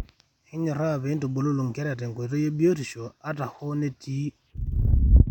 ekinyoraa pee intubulu inkera tenkoitoi e biotisho ata hoo etiii irbulabol.